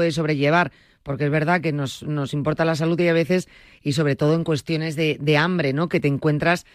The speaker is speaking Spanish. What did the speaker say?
puede sobrellevar, porque es verdad que nos, importa la salud y a veces, y sobre todo en cuestiones de, hambre, ¿no? que te encuentras